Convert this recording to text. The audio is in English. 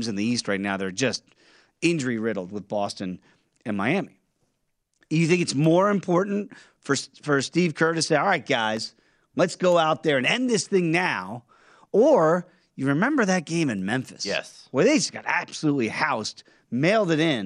in the East right now. They're just injury riddled with Boston and Miami. You think it's more important for, for Steve Kerr to say, all right, guys, Let's go out there and end this thing now. Or you remember that game in Memphis? Yes. Where they just got absolutely housed, mailed it in,